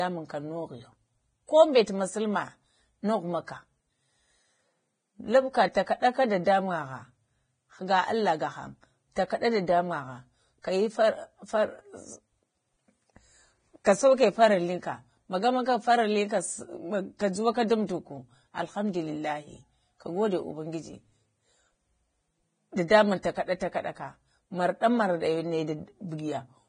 dadamuŋ kam nogheyo, koŋbəta musalma ŋoho kam, lubka, takaɗaka dadamaŋha, ghaga allah gahəŋ takaɗa dada muŋho kasaukə faralləŋka magamagaka kayuwaka da matuvoku alhamdullillahi kagoda ubangəgə, dadamuŋ ta kaɗatakəəka maradul-marəɗa yaguguyə,